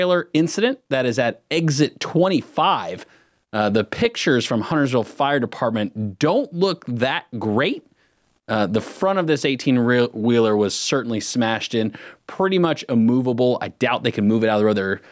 incident that is at exit 25 uh, the pictures from Huntersville Fire Department don't look that great. Uh, the front of this 18 wheeler was certainly smashed in, pretty much immovable. I doubt they can move it out of the road. They're,